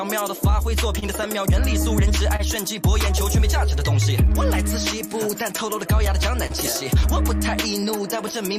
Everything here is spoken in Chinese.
妙地发挥作品的三秒原理，素人只爱炫技博眼球，却没价值的东西。我来自西部，但透露了高雅的江南气息。我不太易怒，但我证明